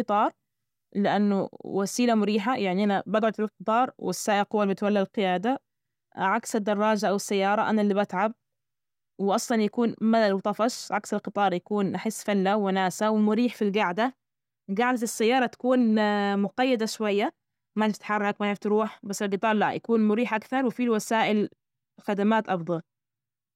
بجطار لأنه وسيلة مريحة، يعني أنا بجعد فى القطار والسائق هو اللي بيتولى القيادة عكس الدراجة أو السيارة، أنا اللي بتعب وأصلا يكون ملل وطفش، عكس القطار يكون أحس فله وناسة ومريح في الجعدة، جعدة السيارة تكون مقيدة شوية، ما تتحرك ما تعرف تروح، بس القطار لا يكون مريح أكثر، وفي وسائل خدمات أفضل.